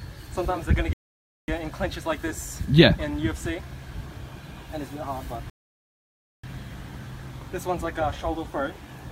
Sometimes they're going to get in clinches like this yeah. in UFC. And it's a bit hard, but this one's like a shoulder throw.